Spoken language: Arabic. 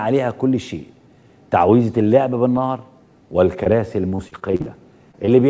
عليها كل شيء تعويذة اللعب بالنار والكراسي الموسيقية اللي